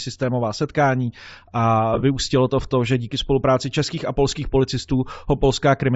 protisystémová setkání a vyústilo to v to, že díky spolupráci českých a polských policistů ho polská